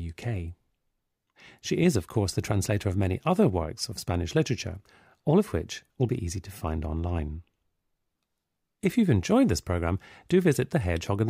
the UK. She is, of course, the translator of many other works of Spanish literature, all of which will be easy to find online. If you've enjoyed this program, do visit